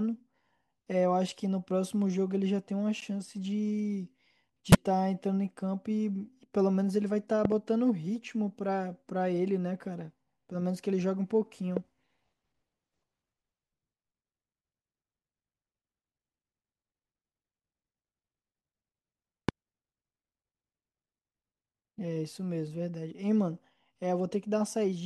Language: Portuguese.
É, eu acho que no próximo jogo ele já tem uma chance de de estar entrando em campo e pelo menos ele vai estar botando ritmo pra, pra ele, né, cara? Pelo menos que ele joga um pouquinho. É isso mesmo, verdade. Hein, mano? É, eu vou ter que dar uma saidinha